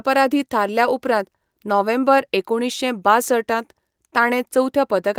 निरपराधी थारल्या उपरांत नोव्हेंबर एकुणीश्शें बांसठ त ताणें चवथ्या पथकाची